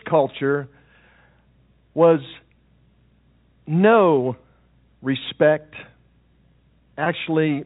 culture, was no respect, actually,